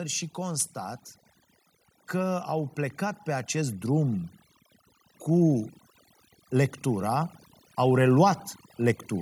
și constat că au plecat pe acest drum cu lectura, au reluat lectura